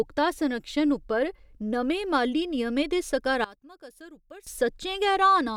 संरक्षण उप्पर नमें माली नियमें दे सकारात्मक असर उप्पर सच्चें गै र्हान